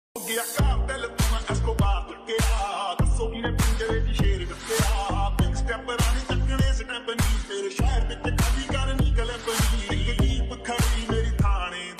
ਗਿਆ ਘਰ ਦਿਲ ਤੂੰ ਐਸਕੋਬਾਰ ਟੱਕਿਆ ਦੱਸੋ ਕਿਨੇ ਪਿੰਜਰੇ 'ਚ ਸ਼ੇਰ ਟੱਕਿਆ ਬਿਗ ਸਟੈਪਰਾਂ ਰਾਣੀ ਚੱਕਣੇ ਸਟੈਪ ਨਹੀਂ ਤੇਰੇ ਸ਼ਹਿਰ ਵਿੱਚ ਕਦੀ ਕਰ ਨਿਕਲੇ ਪਈ ਇੱਕ ਦੀਪ ਖੜੀ ਮੇਰੀ ਥਾਣੇ